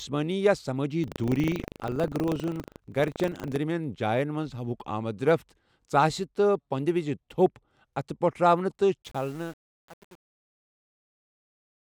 جِسمٲنی یا سَمٲجی دوُری، الگ روزُن، گَرِ چیٚن أنٛدرِمیٚن جاین منٛز ہَواہُک آمدرَفت ، ژاسہِ تہٕ پۄنٛدِ وِزِ تھوٚپ ، اَتھٕ پٔٹھراوٕنہِ ، تہٕ چھلنَے اَتھٕ بٕتِھہِ نِشہِ دوٗر تھاوٕنہِ شٲمِل۔